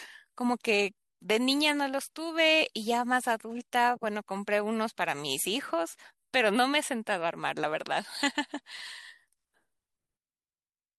Como que de niña no los tuve y ya más adulta, bueno, compré unos para mis hijos, pero no me he sentado a armar, la verdad.